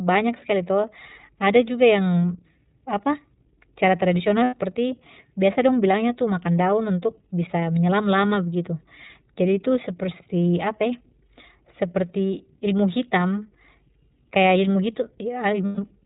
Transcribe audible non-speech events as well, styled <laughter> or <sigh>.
banyak skali to ada juga yang <hesitation> cara tradisional sperti biasa dong bilangnya tu makan daun untuk bisa menyelam lama begitu jadi itu sepersti <hesitation> seperti ilmu hitam, kaya ilmu itu <unintelligible>